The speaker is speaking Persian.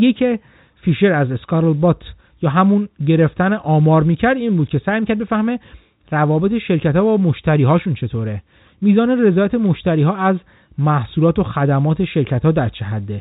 که فیشر از اسکارل بات یا همون گرفتن آمار میکرد این بود که سعی میکرد بفهمه روابط شرکت ها با مشتری هاشون چطوره میزان رضایت مشتری ها از محصولات و خدمات شرکت ها در چه حده